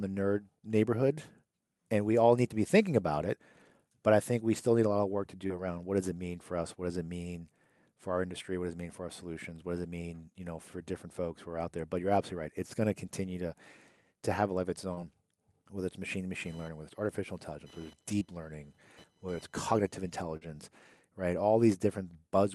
the nerd neighborhood, and we all need to be thinking about it. But I think we still need a lot of work to do around what does it mean for us? What does it mean? for our industry? What does it mean for our solutions? What does it mean, you know, for different folks who are out there? But you're absolutely right. It's going to continue to to have a life of its own, whether it's machine to machine learning, whether it's artificial intelligence, whether it's deep learning, whether it's cognitive intelligence, right? All these different